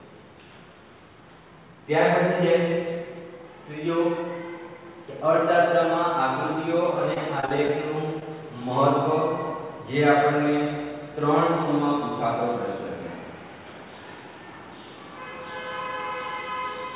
છે ત્રીજો અર્થશાસ્ત્રમાં આકૃતિઓ અને આલેખનું મહત્વ જે આપણને ત્રણ ગુણમાં પૂછાતો પ્રશ્ન